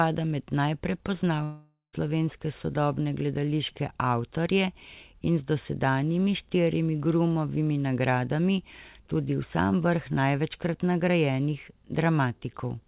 spada med najprepoznavnejše slovenske sodobne gledališke avtorje in z dosedanjimi štirimi Grumovimi nagradami tudi v sam vrh največkrat nagrajenih dramatikov.